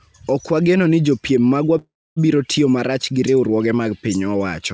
"Ok wageno ni jopiem magwa biro tiyo marach gi riwruoge mag piny owacho